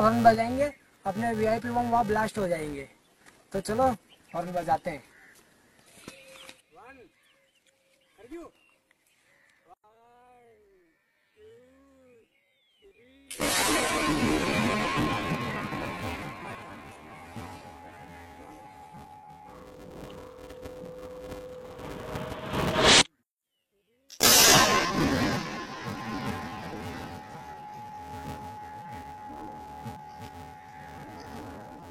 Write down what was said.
horn बजाएंगे अपने V I P bomb वहाँ ब्लास्ट हो जाएंगे तो चलो हॉर्न बजाते हैं One,